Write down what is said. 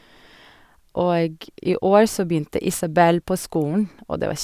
Og i år så begynte Isabell på skolen, og det var